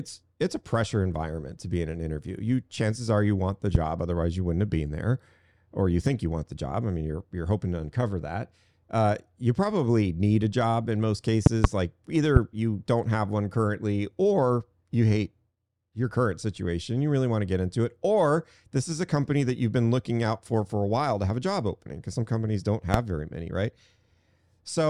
it's, it's a pressure environment to be in an interview. You chances are you want the job, otherwise you wouldn't have been there or you think you want the job. I mean, you're you're hoping to uncover that. Uh, you probably need a job in most cases. Like either you don't have one currently, or you hate your current situation. You really want to get into it, or this is a company that you've been looking out for for a while to have a job opening because some companies don't have very many, right? So